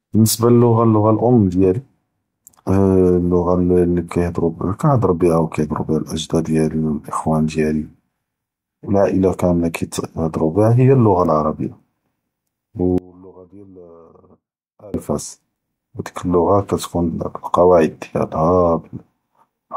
באלניסבה אללוג’ה, אללוג’ה אלאם דיאלי, אללוג’ה לי נהדרו בה ו נהדרו בה אלאג’דאד דיאלי ו אלאח’ואן דיאלי ו אלעאילה קאמליה כתנהדרו בה, היא אללוג’ה אלערביה, ו אלפאס וד’יק אללוג’ה לי ת’קון ללקוואעד דיאלהא